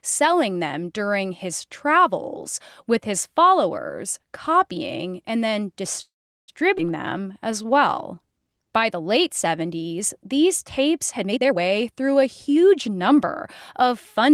selling them during his travels, with his followers copying and then distributing them as well. By the late 70s, these tapes had made their way through a huge number of